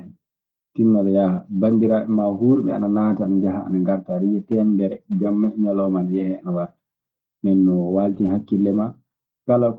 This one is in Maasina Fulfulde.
hen tinna yahaa, banndiraaɓe maa hurɓe ana naata, ana njaha ana ngarta. Aɗa yiya teemedere, jamma e ñalooma ana yehee ana wartee. Nenno, waltin hakkille maa kala